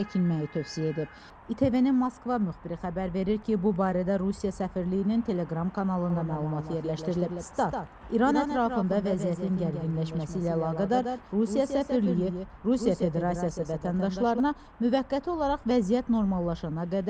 çəkinməyi tövsiyə edib. İTV-nin Moskva müxbiri xəbər verir ki, bu barədə Rusiya səfirliyinin Telegram kanalında məlumat yerləşdirilib. Stat İran ətrafında vəziyyətin gərginləşməsi ilə əlaqədar Rusiya səfirliyi Rusiya Federasiyası vətəndaşlarına müvəqqəti olaraq vəziyyət normallaşana qədər